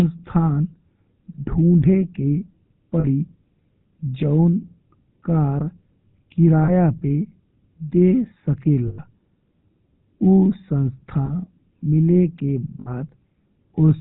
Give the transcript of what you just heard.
संस्था खोजे के पड़ी जौन कार किराया पे दे सकेल, ऊ संस्था मिले के बाद